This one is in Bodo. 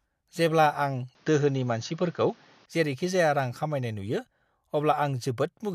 जेब्ला आं दोहोनि मानसिफोरखौ जेरैखिजाया रां खामायनाय नुयो, अब्ला आं जोबोद